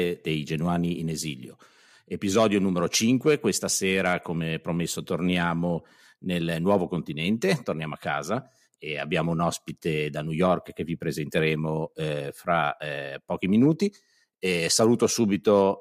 eh, dei genuani in esilio. Episodio numero 5, questa sera come promesso torniamo nel nuovo continente, torniamo a casa e abbiamo un ospite da New York che vi presenteremo eh, fra eh, pochi minuti. E saluto subito